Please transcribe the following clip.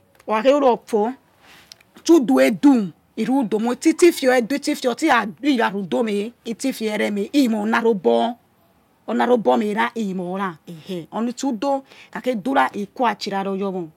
okhakhe ruror for tsu udo̱ he̱ du iru dome si tsi ifior re idu itsi ifio tse ni rạ rudo meh ste̱ ifio iremeh imoma roobo̱ meh ra̱ he̱ moi̱ ra̱ heke̱ onu itsu udo he̱ kha khe dura iqwachiraro yorwor